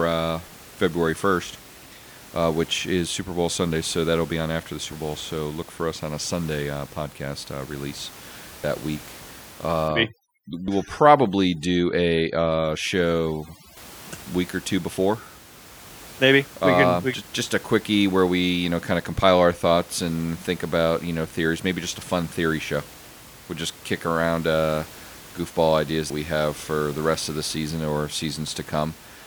uh, February first uh, which is Super Bowl Sunday. So that'll be on after the Super Bowl. So look for us on a Sunday uh, podcast uh, release that week. Uh, we will probably do a uh, show week or two before. Maybe we can, um, we can. just a quickie where we you know kind of compile our thoughts and think about you know theories. Maybe just a fun theory show. We'll just kick around uh, goofball ideas we have for the rest of the season or seasons to come.